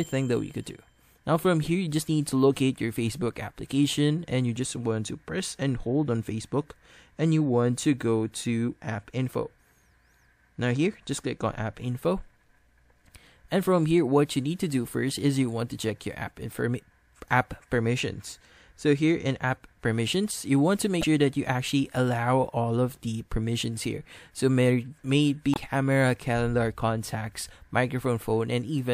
thing that we could do. Now from here, you just need to locate your Facebook application and you just want to press and hold on Facebook and you want to go to app info. Now here, just click on app info. And from here, what you need to do first is you want to check your app, app permissions. So here in app permissions, you want to make sure that you actually allow all of the permissions here. So may, be camera, calendar, contacts, microphone, phone, and even